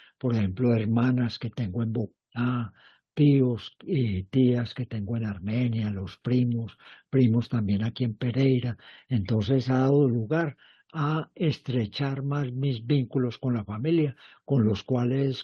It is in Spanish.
por ejemplo, hermanas que tengo en Bogotá, tíos y tías que tengo en Armenia, los primos, primos también aquí en Pereira. Entonces ha dado lugar a estrechar más mis vínculos con la familia con los cuales,